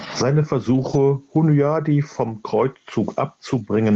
Seine Versuche, Hunyadi vom Kreuzzug abzubringen,